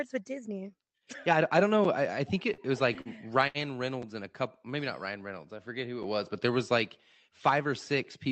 with Disney. Yeah, I, I don't know. I, I think it, it was like Ryan Reynolds and a couple, maybe not Ryan Reynolds. I forget who it was, but there was like five or six people